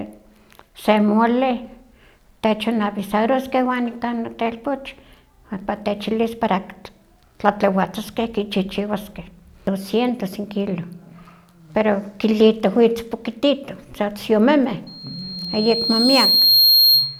semole, techonavisaroskeh iwan nikan notelpoch ompa techils para tlatlewatzaskeh kichihchiwaskeh. Doscientos n kiloh, pero kilito witz pokititoh, sa si omemeh, ayakmo miak,